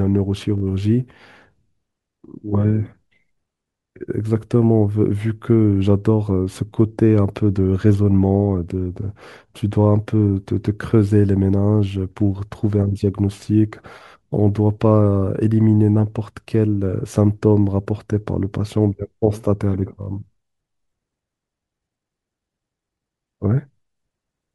neurochirurgie. Ouais, Exactement, vu vu que j'adore euh, ce côté un peu de raisonnement, euh, de, de- tu dois un peu te, te creuser les méninges pour trouver un diagnostic. On ne doit pas euh, éliminer n'importe quel euh, symptôme rapporté par le patient ou bien constaté avec un- Ouais.